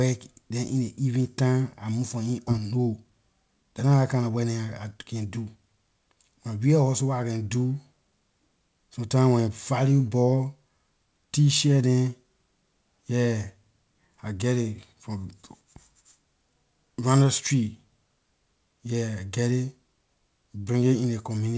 work, then in ley evening time I move from in come, no, dah nah dah kinda work neh I can do my real hustle wer I can do sometimes when value boy t- shirt dem yeah I geh it from randall street, yeah geh it bring it in ley community